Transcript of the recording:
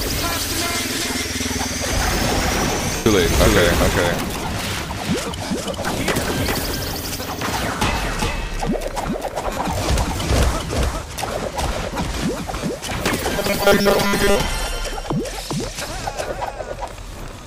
Too late, okay. There you go.